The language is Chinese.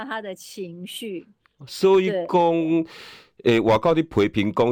他的情绪。所以讲，诶，外国的批评讲，